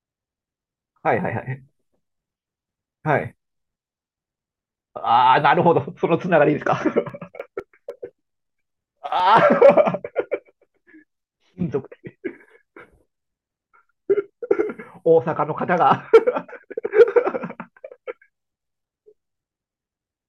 はいはいはい。はい。ああ、なるほど。そのつながりですか。ああ、親族、大阪の方が